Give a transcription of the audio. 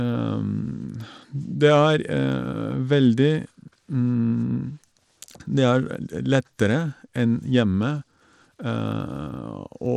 det er veldig Det er veld lettere enn hjemme å